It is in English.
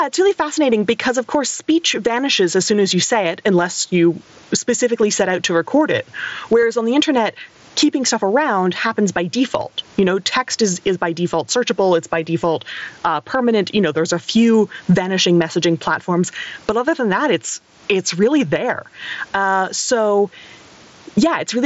it's really fascinating because, of course, speech vanishes as soon as you say it, unless you specifically set out to record it. Whereas on the internet, keeping stuff around happens by default. You know, text is is by default searchable. It's by default uh, permanent. You know, there's a few vanishing messaging platforms, but other than that, it's it's really there. Uh, so yeah, it's really